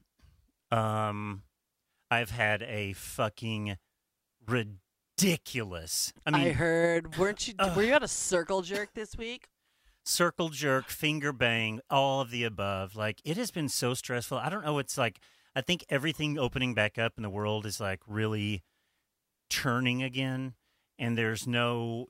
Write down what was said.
um, I've had a fucking ridiculous. I mean, I heard. weren't you? Uh, were you at a circle jerk this week? Circle jerk, finger bang, all of the above. Like it has been so stressful. I don't know. It's like I think everything opening back up in the world is like really churning again and there's no